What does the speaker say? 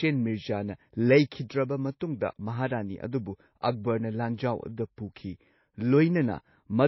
ꯃꯤꯔꯖꯥꯅ ꯂꯩꯈꯤꯗ꯭ꯔꯕ ꯃꯇꯨꯡꯗ ꯃꯍꯥꯔꯥꯅꯤ ꯑꯗꯨꯕꯨ ꯑꯛꯕꯔꯅ ꯂꯥꯟꯖꯥꯎ ꯑꯗꯨꯗ ꯄꯨꯈꯤ ꯂꯣꯏꯅꯅ